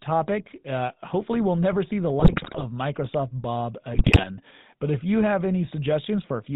topic. Uh, hopefully, we'll never see the likes of Microsoft Bob again. But if you have any suggestions for